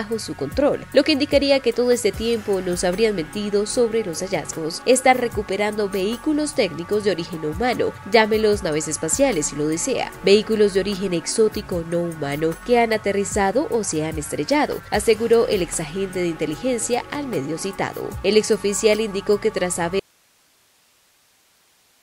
bajo su control, lo que indicaría que todo este tiempo nos habrían mentido sobre los hallazgos. Están recuperando vehículos técnicos de origen humano, llámelos naves espaciales si lo desea, vehículos de origen exótico no humano que han aterrizado o se han estrellado, aseguró el exagente de inteligencia al medio citado. El exoficial indicó que tras haber